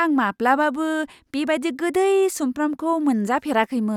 आं माब्लाबाबो बेबादि गोदै सुमफ्रामखौ मोनजाफेराखैमोन